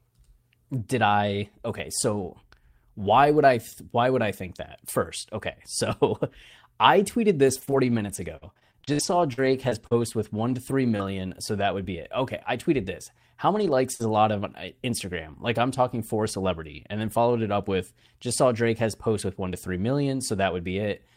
did I okay, so why would I th- why would I think that? First, okay. So I tweeted this 40 minutes ago. Just saw Drake has posts with 1 to 3 million, so that would be it. Okay, I tweeted this. How many likes is a lot of uh, Instagram? Like I'm talking for a celebrity. And then followed it up with just saw Drake has posts with 1 to 3 million, so that would be it.